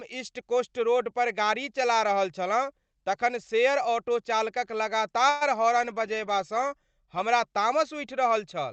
East coast road पर गाड़ी चला रहल छलहुँ तखन शेयर ऑटो चालकक लगातार हॉर्न बजयबासँ हमरा तामस उठि रहल छल।